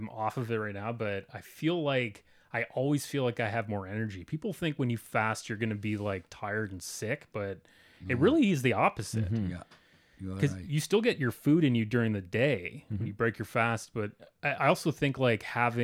off of it right now, but I feel like I always feel like I have more energy. People think when you fast you're going to be like tired and sick, but mm-hmm. it really is the opposite. Mm-hmm. Yeah because right. you still get your food in you during the day mm-hmm. you break your fast but i also think like having